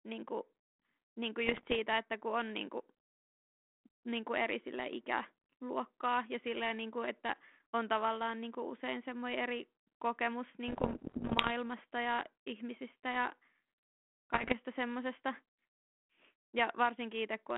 niinku, niinku just siitä, että kun on niinku, niinku eri sille ikäluokkaa ja silleen, niinku, että on tavallaan niinku usein semmoinen eri kokemus niinku maailmasta ja ihmisistä ja – kaikesta semmoisesta. Ja varsinkin itse, kun